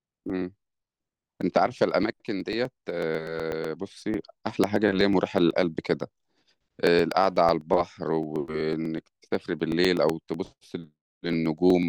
مم. انت عارفة الاماكن ديت آه، بصي احلى حاجة اللي هي مريحة للقلب كده آه، القعدة على البحر وانك تسافري بالليل او تبص للنجوم